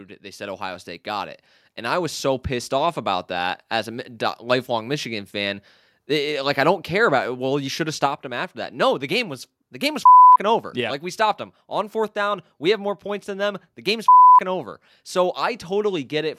they said Ohio State got it. And I was so pissed off about that as a lifelong Michigan fan. It, like I don't care about it. Well, you should have stopped him after that. No, the game was the game was f over. Yeah. Like we stopped them on fourth down. We have more points than them. The game's f over. So I totally get it